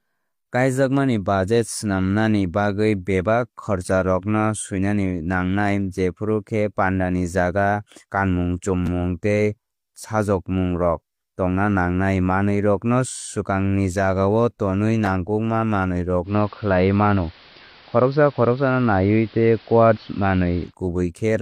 Kaijakmani budget snangnani bagwi bebak kharcharokno swinani nangnai. Jephru khe pandani jaga kanmungchummung tei sajOkmungrok tongna nangnai. Manwirokno swkangni jagao tonwi nangkukma manwirokno khlaiwi mano. Khoroksa khoroksano naiwi tei quotes manwi kubui khe